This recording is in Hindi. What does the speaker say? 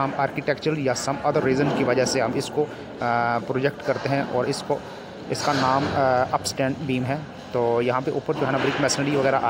हम आर्किटेक्चरल या सम अदर रीज़न की वजह से हम इसको प्रोजेक्ट करते हैं और इसको इसका नाम अपस्टैंड बीम है तो यहाँ पे ऊपर जो है ना ब्रिक मैसनरी वगैरह